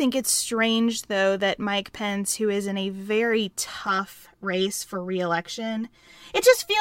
think it's strange, though, that Mike Pence, who is in a very tough race for reelection, it just